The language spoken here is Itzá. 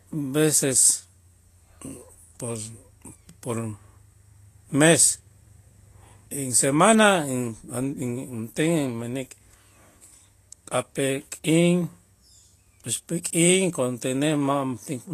veces por por mes en semana inten inmänik ka'p'eel k'in, oxp'ee k'in con tenej ma' tinjunal